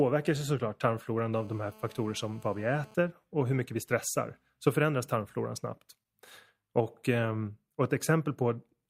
påverkas ju såklart tarmfloran av de här faktorer som vad vi äter och hur mycket vi stressar. Så förändras tarmfloran snabbt. Och, ehm, och ett exempel på